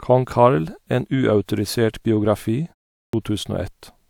"Kong Carl, en uautorisert biografi", 2001.